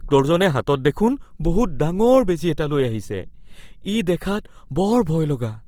ডাক্তৰজনে হাতত দেখোন বহুত ডাঙৰ বেজী এটা লৈ আহিছে। ই দেখাত বৰ ভয়লগা।